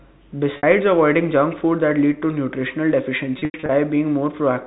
besides avoiding junk food that lead to nutritional deficiencies try being more proactive